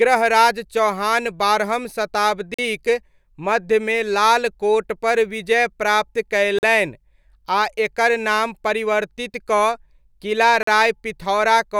विग्रहराज चौहान बारहम शताब्दीक मध्यमे लाल कोटपर विजय प्राप्त कयलनि आ एकर नाम परिवर्तित कऽ किला राय पिथौरा